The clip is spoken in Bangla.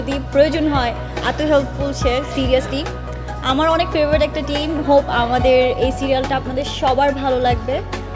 যদি প্রয়োজন হয় এত হেল্পফুল সে সিরিয়াসলি আমার অনেক ফেভারিট একটা টিম হোপ আমাদের এই সিরিয়ালটা আপনাদের সবার ভালো লাগবে